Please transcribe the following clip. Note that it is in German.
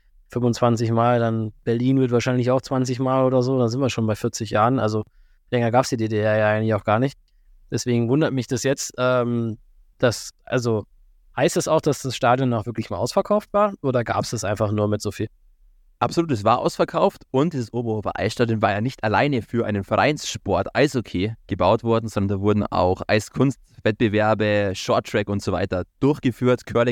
25 Mal. Dann Berlin wird wahrscheinlich auch 20 Mal oder so. Dann sind wir schon bei 40 Jahren. Also länger gab es die DDR ja eigentlich auch gar nicht. Deswegen wundert mich das jetzt, ähm, dass, also heißt das auch, dass das Stadion noch wirklich mal ausverkauft war oder gab es das einfach nur mit so viel? Absolut, es war ausverkauft und dieses Oberhofer Eisstadion war ja nicht alleine für einen Vereinssport Eishockey gebaut worden, sondern da wurden auch Eiskunstwettbewerbe, Shorttrack und so weiter durchgeführt,